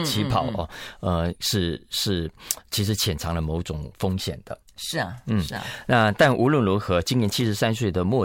起跑哦，呃是是，其实潜藏了某种风险的。是啊，嗯，是啊。那但无论如何，今年七十三岁的莫